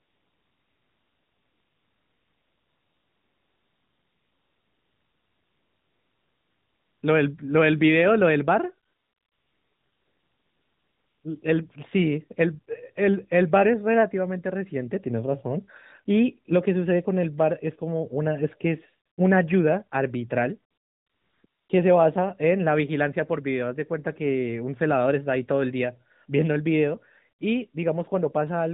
Lo del, lo del video, lo del bar El, sí, el, el, el bar es relativamente reciente, tienes razón. Y lo que sucede con el bar es como una, es que es una ayuda arbitral que se basa en la vigilancia por video. Haz de cuenta que un celador está ahí todo el día viendo el video y digamos cuando pasa